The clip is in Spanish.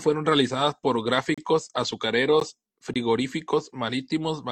fueron realizadas por gráficos, azucareros, frigoríficos, marítimos,